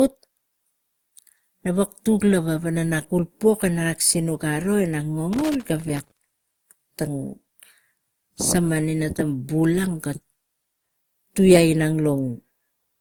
na buk tuk lava pana ulpuk ina sinuk avo mak ngangaul gavek tang samau ina tang bul ang ga tiai inang lo